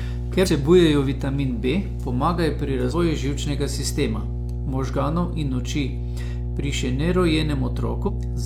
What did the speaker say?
Ker vsebujejo vitamin B, pomagajo pri razvoju živčnega sistema, možganov in oči pri še nerojenem otroku,